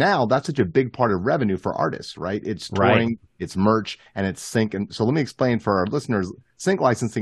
now that's such a big part of revenue for artists right it's touring right. it's merch and it's sync and so let me explain for our listeners sync licensing